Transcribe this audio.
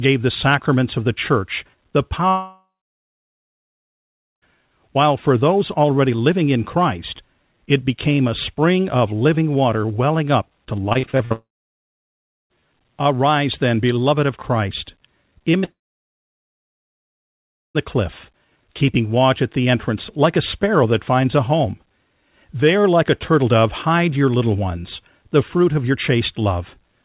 gave the sacraments of the church the power while for those already living in Christ, it became a spring of living water welling up to life everlasting. Arise then, beloved of Christ, imitate the cliff, keeping watch at the entrance like a sparrow that finds a home. There, like a turtle dove, hide your little ones, the fruit of your chaste love.